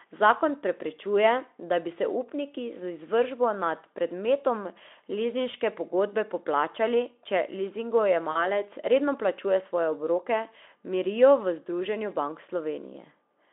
Zakon preprečuje, da bi se upniki z izvršbo nad predmetom lizinške pogodbe poplačali, če lizingojemalec redno plačuje svoje obroke, mirijo v Združenju bank Slovenije.